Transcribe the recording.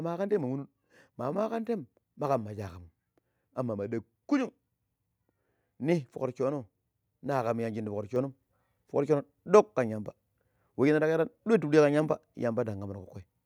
maama ƙante ma munun maama ƙantem maƙaabu maaja aƙamum ama ma ɗokujum ne foƙroccono na ƙan yanjin ti foƙroccom, foƙroccono doƙ ƙan yamba we shinna ta ƙerani ɗoi tipuɗi shikan yamba yamba nɗand abuno ƙoƙƙoi